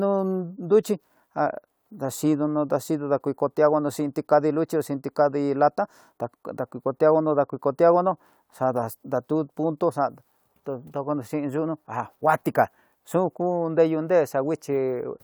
nruxhi daxhidono daxhino xhin tikadi luxhi ha xhin tikadi lata, dakukotianguano, dakukotianguano xada xa ku punto xan nruku no xhi yunu ha nguatika yuku nreyu nre xa nguixhi